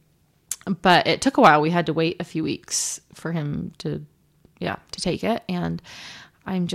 but it took a while. We had to wait a few weeks for him to yeah, to take it. And I'm